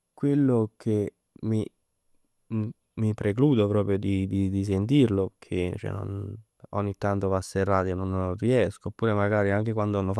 Quello che mi mi precludo proprio di di di sentirlo, perchè ceh non, ogni tanto passa in radio, non riesco. Oppure ogni tanto quando hanno